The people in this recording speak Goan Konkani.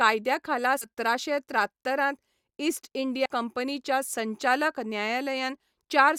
कायद्या खाला सतराशें त्रात्तरांत इस्ट इंडिया कंपनीच्या संचालक न्यायालयान चार